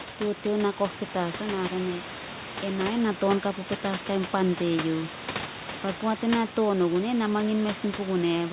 tuo te youh na koh petas on, hare ne na eh, na toon kapu petas guai pan te youh. Ba poat ena toon ogun e eh, na mangin mes sin pugun e eh,